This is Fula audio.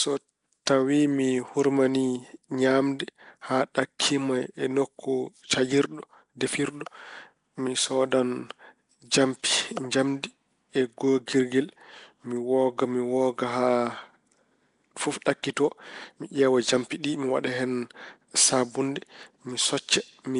So tawi mi hurminii ñaamde haa ɗakkiima e nokku cahirɗo, defirɗo, mi soodan jampi jamndi e gookirgel. Mi wooga, mi wooga haa fof ɗakkito. Mi ƴeewa jampi ɗi, mi waɗa hen saabunnde. Mi socca, mi